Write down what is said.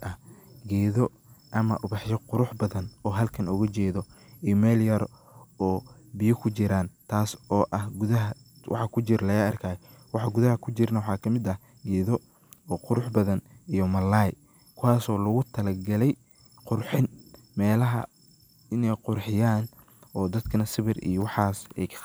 ah, gedoo ama ubaxyo qurux badan oo halkan ugu jedo oo mel yar oo biyo kujiraan taas oo ah gudaha waxa kujiraa laga arkayo, waxaa gudaha kujirana waxaa kamid ah gedoo oo qurux badan iyo malalaay kuwaso logu talagalaay qurxin, melaha iney qurxiyaan oo dadkana sawir iyo waxas ay